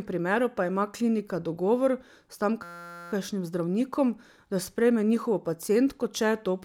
primeru pa ima klinika dogovor s tamkajšnjim zdravnikom, da sprejme njihovo pacientko, če je to